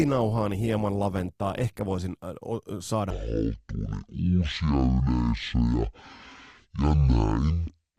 tilinauhaani hieman laventaa, ehkä voisin saada haltuuni uusia yleisöjä ja näin